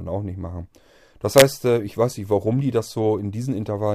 auch nicht machen. Das heißt, äh, ich weiß nicht, warum die das so in diesen Intervallen